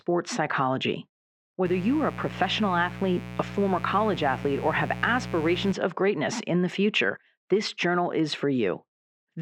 sports psychology. Whether you are a professional athlete, a former college athlete, or have aspirations of greatness in the future, this journal is for you.